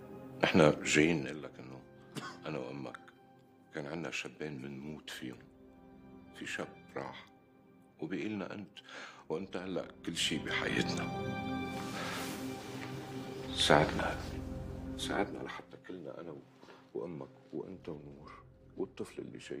نحن جايين نقول لك انه انا وامك كان عندنا شابين بنموت فيهم في شاب راح وبقي لنا انت وانت هلا كل شيء بحياتنا ساعدنا ساعدنا لحتى كلنا انا و... وامك وانت ونور والطفل اللي جاي